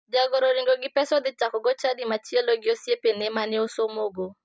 Jagoro oringo gi pesa odhi chakoo chadi machielo gi osiepene mane osomogo.